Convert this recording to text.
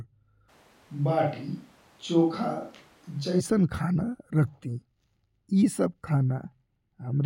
बाटी चोखा जइसन खाना रखती। ई सब खाना हमरे